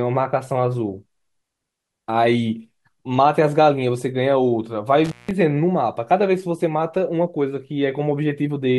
uma marcação azul. Aí, mata as galinhas, você ganha outra. Vai dizendo no mapa. Cada vez que você mata uma coisa que é como objetivo